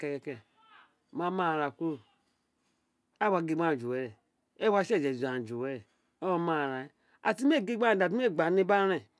kén o ma ma aghen ara kuro a nea gin gbi aghen ju wéré a wa tse e jenju ju wéré érén o ma nee mí éé gba ní gba rén